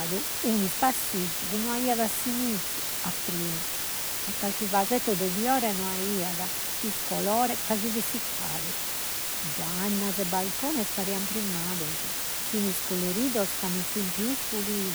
un 'ispassizu chi no aiat assimizu a primu, e carchi vasetto de fiore no aiat pius colore, ca si fit. Giannas e balcones parian primmados, fini iscoloridos, ca no fin pius pulidos,